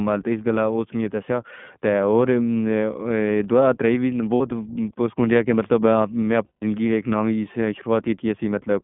کمال تھے اس گلا۔ اس میں دسیا تے اور اے دوہزار تائیس بھی بہت اس کے مطلب ہے میں اپنی زندگی ایک نئی شروعات کی تھی۔ مطلب